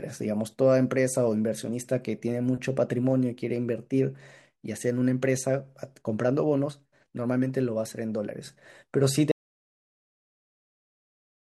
Digamos, toda empresa o inversionista que tiene mucho patrimonio y quiere invertir, ya sea en una empresa a- comprando bonos, normalmente lo va a hacer en dólares. Pero sí te en